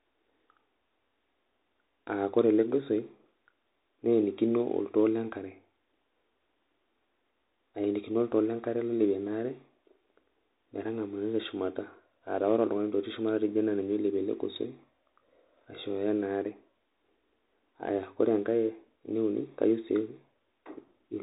Ah kore ele gosoi, nenikino oltoo lenkare. Aenikino oltoo lenkare oilepie enaare, metang'amuni teshumata. Ataa ore oltung'ani otii shumata teidie naa ninye oilepie ele gosoi, aishooyo enaare. Aya, ore enkae euni, kayieu si